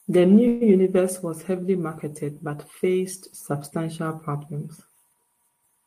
The New Universe was heavily marketed, but faced substantial problems.